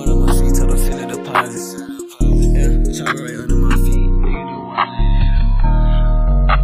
chopper right under my feet. Nigga, the wildin'.